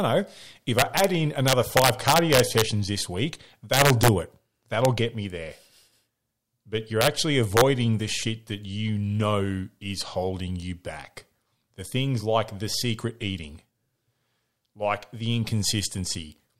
no, if I add in another five cardio sessions this week, that'll do it. That'll get me there. But you're actually avoiding the shit that you know is holding you back the things like the secret eating, like the inconsistency,